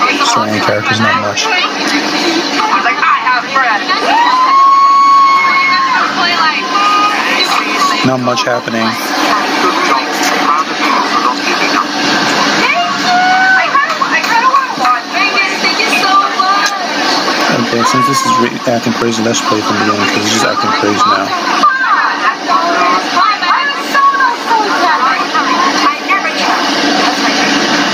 many characters, not much. Not much happening proud of you, not up. Okay, since this is acting crazy, let's play from the end, because it's just acting crazy now.